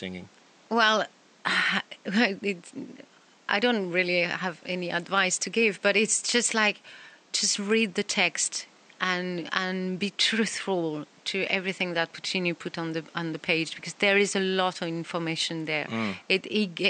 singing. Well, I don't really have any advice to give, but it's just like, just read the text and and be truthful to everything that Puccini put on the on the page because there is a lot of information there. Mm. It, it